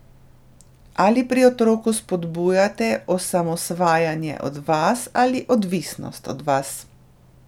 Ali pri otroku spodbujate osamosvajanje od vas ali odvisnost od vas?